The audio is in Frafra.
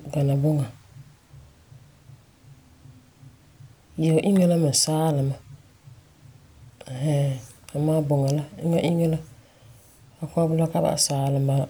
gana buŋa. Yefo inŋa la me saalum mɛ ɛn hɛɛn amaa buŋa inŋa la eŋa kɔberɔ ka ba'am saalum bala.